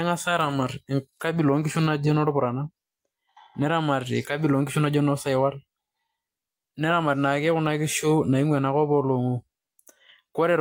kengas aaramat kabila oo nkishu naji kurana. neramati kabila oo nkishu naji saiwal, neramati kuna kishu naing'uaa ena kop ooloong'u. ore